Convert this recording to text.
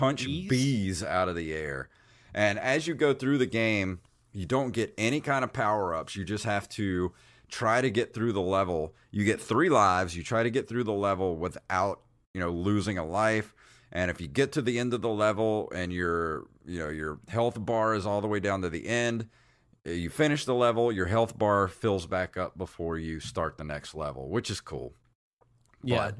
punch bees, bees out of the air. And as you go through the game, you don't get any kind of power ups. You just have to try to get through the level. You get three lives. You try to get through the level without you know losing a life. And if you get to the end of the level and your you know your health bar is all the way down to the end, eh, you finish the level, your health bar fills back up before you start the next level, which is cool. Yeah, but